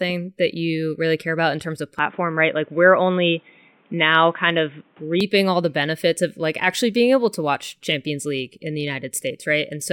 something that you really care about in terms of platform, right? Like we're only now kind of reaping all the benefits of like actually being able to watch Champions League in the United States, right? And